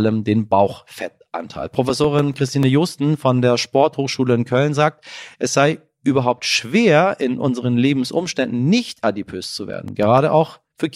allem den Bauchfettanteil. Professorin Christine Justen von der Sporthochschule in Köln sagt, es sei überhaupt schwer, in unseren Lebensumständen nicht adipös zu werden. Gerade auch für